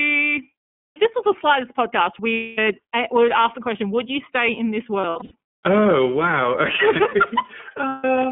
you, this was a sliders podcast, we would eh, we would ask the question: Would you stay in this world? Oh wow! Okay. um,